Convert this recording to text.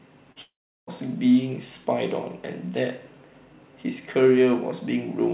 was being spied on and that his career was being ruined